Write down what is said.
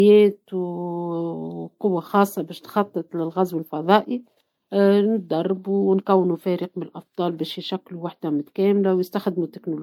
الخارقة للخروج بمخطط. نعمل فريق مع أبطال آخرين ونستعمل الذكاء والتكنولوجيا.